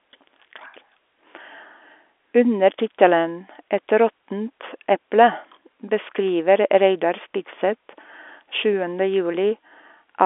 Under tittelen «Et råttent eple» beskriver Reidar Spigseth 7. juli